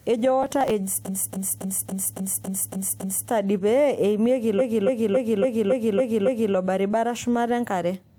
Etejo Water Edge Study pee eimieki ilo baribara shumata enkare.